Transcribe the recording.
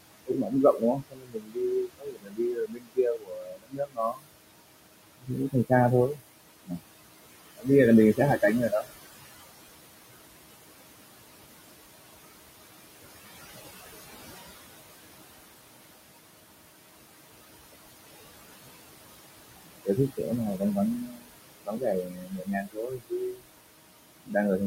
Úc nó cũng rộng đúng không cho nên mình đi có thể là đi ở bên kia của đất nước nó cũng thành xa thôi nhỉ? đi là mình sẽ hạ cánh ở đó Tớ thích chỗ nào vắng vắng ờ, vắng vẻ nhẹ nhàng thôi đang ở thành